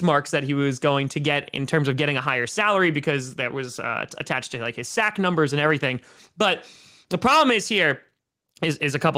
benchmarks that he was going to get in terms of getting a higher salary because that was uh, attached to like his sack numbers and everything. But the problem is here is, is a couple